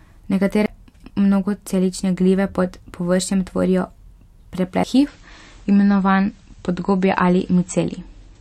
Nekatere mnogocelične glive pod površjem tvorijo preplet hif, imenovan podgobje ali micelij.